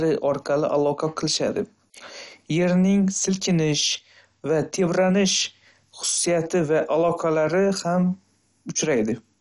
orqali aloqa qilishadi. Yerning silkinishi va tebranish xususiyati va aloqalari ham uchraydi.